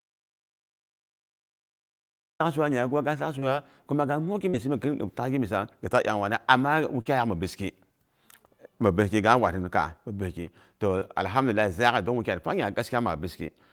sheyawu sak so iya nya ghiwa ga sak soya, kuma ga muk gimyes giri tak iyaangwane, amma wukyayaak mi biski, mi biski kangha wa hin kaa. Toh alhamdulillahi dong wukyaiyet pangnya gaskiya maa biski.